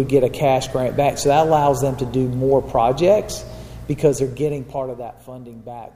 would get a cash grant back. So that allows them to do more projects because they're getting part of that funding back.